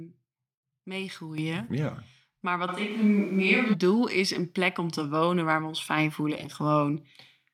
meegroeien. Ja. Maar wat ik meer bedoel is een plek om te wonen waar we ons fijn voelen en gewoon.